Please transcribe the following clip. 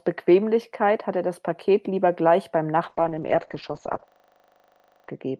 Bequemlichkeit hat er das Paket lieber gleich beim Nachbarn im Erdgeschoss abgegeben.